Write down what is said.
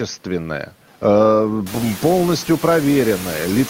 качественная, э, полностью проверенная,